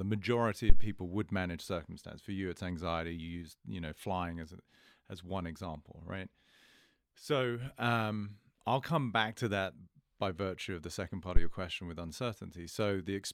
majority of people would manage circumstance. For you, it's anxiety. You use, you know, flying as a, as one example, right? So um, I'll come back to that by virtue of the second part of your question with uncertainty. So the